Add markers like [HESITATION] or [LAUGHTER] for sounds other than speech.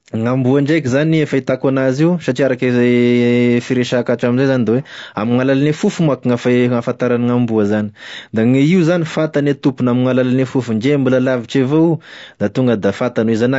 Gn'amboa ndraiky zany fahitako an'azy io satria araky re [HESITATION] firesahako hatram'zay 'zany da hoe amin'gny alalan'ny fofo manko gny afe- gn'ahafantaran'ny gn'amboa zany, da gny io zany fantany atompony amin'gny alalan'ny fofony ndre mbola lavitry evao io da tonga da fantany hoe zanagny